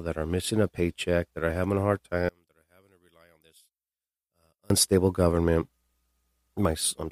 that are missing a paycheck, that are having a hard time, that are having to rely on this uh, unstable government, my I'm